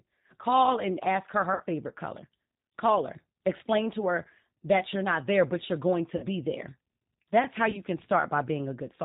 call and ask her her favorite color, call her, explain to her that you're not there, but you're going to be there. That's how you can start by being a good